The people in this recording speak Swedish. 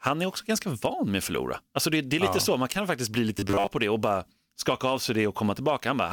han är också ganska van med att förlora. Alltså det, det är lite ja. så, man kan faktiskt bli lite bra på det och bara skaka av sig det och komma tillbaka. Han, bara,